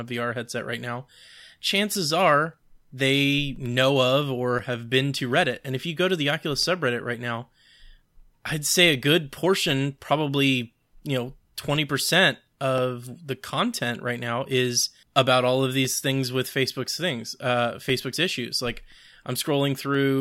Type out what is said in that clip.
a VR headset right now, chances are they know of or have been to Reddit. And if you go to the Oculus subreddit right now, I'd say a good portion, probably, you know, 20% of the content right now is about all of these things with Facebook's things, uh, Facebook's issues. Like I'm scrolling through